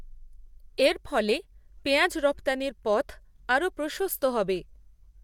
এর ফলেপেঁয়াজ রফতানির পথআরও প্রশস্ত হবে